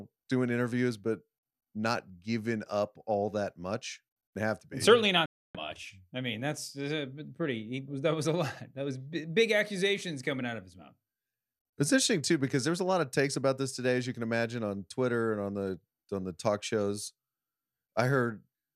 doing interviews, but not giving up all that much. They have to be. Certainly not much. I mean, that's pretty, was, that was a lot. That was big accusations coming out of his mouth. It's interesting too, because there's a lot of takes about this today, as you can imagine on Twitter and on the, on the talk shows. I heard,